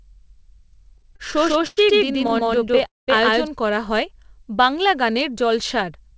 যষ্ঠীর দিন মণ্ডপে আয়োজন করা হয়, বাংলা গানের জলসার